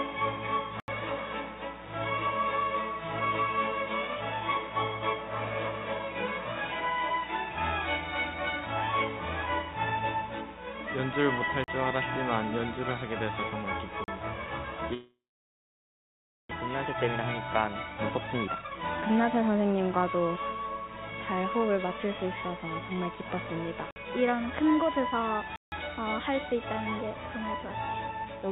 연주를 못 할 줄 알았지만 연주를 하게 돼서 정말 기쁩니다. 금나세 쌤이라 하니까 무섭습니다. 금나세 선생님과도 잘 호흡을 맞출 수 있어서 정말 기뻤습니다. 이런 큰 곳에서 어, 할수 있다는 게 정말 좋았어요.